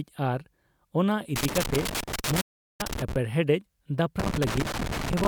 ᱟᱨ ᱚᱱᱟ ᱤᱫᱤ ᱠᱟᱛᱮ ᱢᱚᱱᱮ ᱨᱮᱭᱟᱜ ᱮᱯᱮᱨᱦᱮᱸᱰᱮᱡ ᱫᱟᱯᱨᱟᱢ ᱞᱟᱜᱤᱫ ᱦᱮᱣᱟ